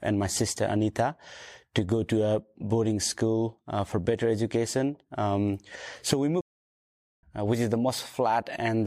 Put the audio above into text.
and my sister Anita, to go to a boarding school uh, for better education. Um, so we moved uh, which is the most flat and